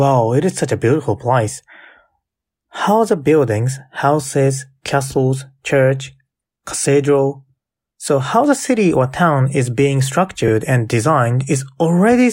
wow, it is such a beautiful place. How the buildings, houses, castles, church, cathedral. So how the city or town is being structured and designed is already